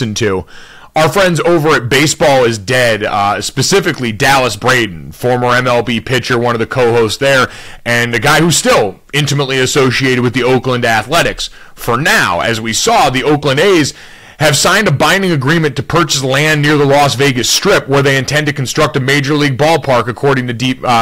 to, our friends over at Baseball is Dead, uh, specifically Dallas Braden, former MLB pitcher, one of the co hosts there, and a guy who's still intimately associated with the Oakland Athletics. For now, as we saw, the Oakland A's have signed a binding agreement to purchase land near the Las Vegas Strip where they intend to construct a major league ballpark, according to deep, uh,